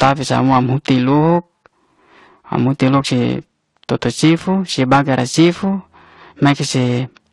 samua huti lo'hok. am huti lo'hok si to- to sifu se baga re sifu ne ke si